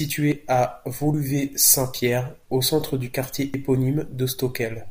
située à Woluwe-Saint-Pierre, au centre du quartier éponyme de Stockel.